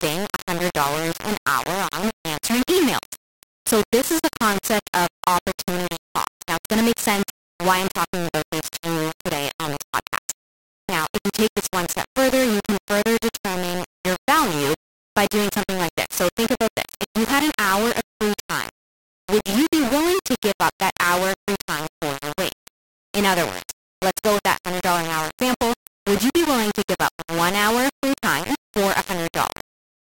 $100 an hour on answering emails. So, this is the concept of opportunity cost. Now, it's going to make sense why I'm talking about this to you today on this podcast. Now, if you take this one step further, you can further determine your value by doing something like this. So, think about this if you had an hour of free time, would you be willing to give up that hour of free time for your wage? In other words, let's go with that $100 an hour example. Would you be willing to give up one hour of free time for $100?